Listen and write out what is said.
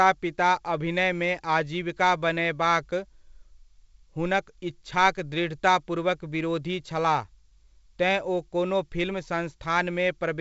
पिता अभिनयमे आजीविका बनयबाक हुनक इच्छाक दृढ़तापूर्वक विरोधी छलाह तेँ ओ कोनो फिल्म संस्थानमे